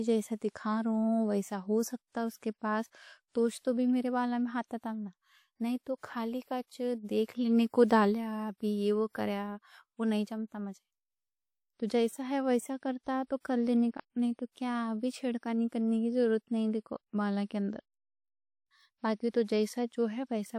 جیسا دکھا رہوں، ویسا ہو سکتا۔ اس کے پاس توش تو بھی، میرے بال میں ہاتھا تھانگنا نہیں، تو کھالی کچھ دیکھ لینے کوں ڈالیا بھی یہ وہ کریا، تو جیسا ہے ویسا کرتا۔ تو کھالی لینے کا، نہیں تو کیا بھی چھڑکانی کرنے کی ضرورت نہیں، دیکھو بال کے اندر، باقی تو جیسا جو ہے، ویسا